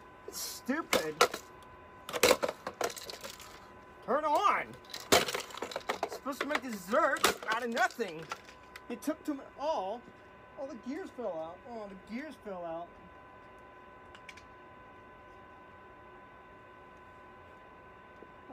It's stupid. Turn on. It's supposed to make dessert out of nothing. It took too much. All, all the gears fell out. Oh, the gears fell out.